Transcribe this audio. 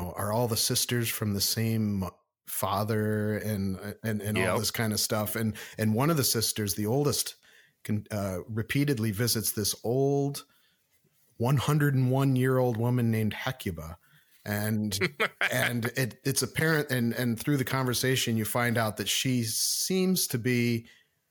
know, are all the sisters from the same father and and and yep. all this kind of stuff. And and one of the sisters, the oldest uh, repeatedly visits this old 101 year old woman named Hecuba. And and it, it's apparent and and through the conversation you find out that she seems to be